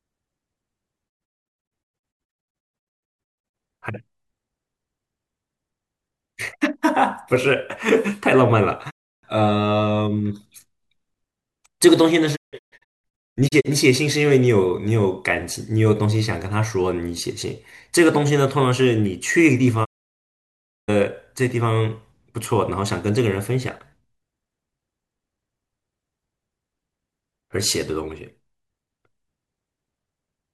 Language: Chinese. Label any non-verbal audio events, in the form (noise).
(laughs) 不是，(laughs) 太浪漫了。嗯，这个东西呢是，你写你写信是因为你有你有感情，你有东西想跟他说，你写信。这个东西呢，通常是你去一个地方，得这地方不错，然后想跟这个人分享而写的东西